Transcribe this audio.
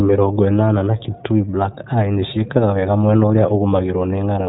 80(mĩrongo ĩnana) na Kitui black eye nĩ ciĩkaga wega mwena ũrĩa ũgũmagĩrwo nĩ ng'aragu